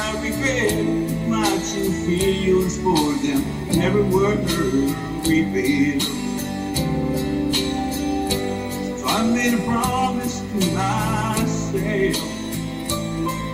I regret my true feelings for them, every word revealed. So I made a promise to myself